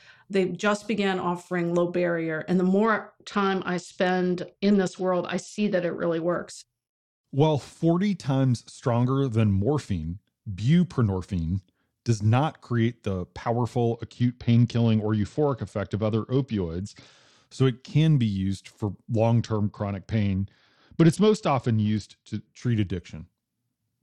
they just began offering low barrier. And the more time I spend in this world, I see that it really works. While 40 times stronger than morphine, buprenorphine does not create the powerful acute pain killing or euphoric effect of other opioids, so it can be used for long term chronic pain, but it's most often used to treat addiction.